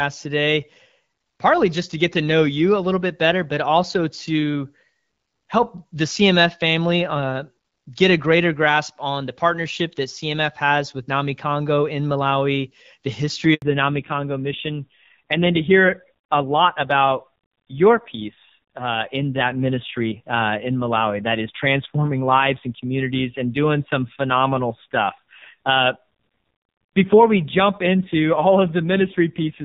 today, partly just to get to know you a little bit better, but also to help the CMF family uh, get a greater grasp on the partnership that CMF has with Namikango in Malawi, the history of the Namikango mission, and then to hear a lot about your piece uh, in that ministry uh, in Malawi that is transforming lives and communities and doing some phenomenal stuff. Uh, before we jump into all of the ministry pieces,